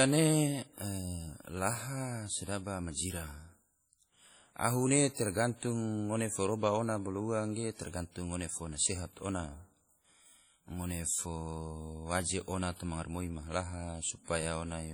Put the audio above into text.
ne laha se sedaaba majira, ahu ne tergantung ngone fo roba ona bolo ua ge tergantung ngone fo nasehat ona, ngone fo waje ona toma garamoi ma laha. supaya ona yo